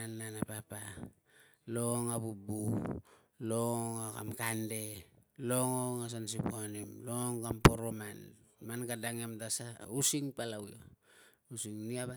nana na papa, longong a vubu, longong a kam kande, longong a sansivaim, longong a kam poroman. Man ka dang iam ta sa, using palau ia using nia